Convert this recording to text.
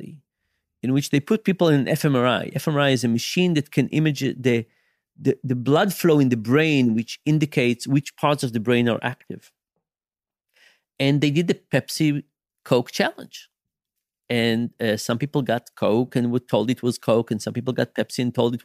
in which they put people in fMRI. fMRI is a machine that can image the, the, the blood flow in the brain, which indicates which parts of the brain are active. And they did the Pepsi Coke challenge and uh, some people got coke and were told it was coke and some people got pepsi and told it